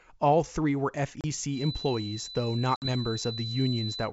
All three were FEC employees, though not members of the unions that